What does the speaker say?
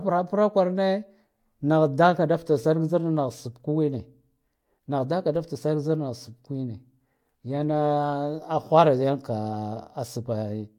prapra kwarane nah daka da ftasare zarna sbb ku wine nah daka daf tasak zarna sabkwine yane hwara yan ka sbba